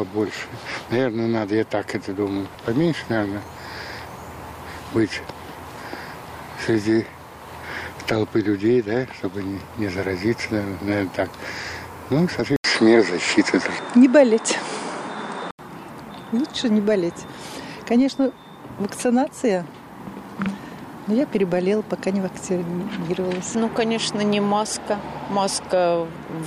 побольше. Наверное, надо, я так это думаю. Поменьше, наверное, быть среди толпы людей, да, чтобы не, не заразиться, наверное, наверное так. Ну, соответственно, смерть защита. Не болеть. Лучше не болеть. Конечно, вакцинация но я переболела, пока не вакцинировалась. Ну, конечно, не маска. Маска